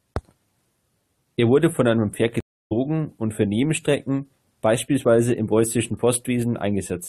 Er wurde von einem Pferd gezogen und für Nebenstrecken, beispielsweise im Preußischen Postwesen eingesetzt.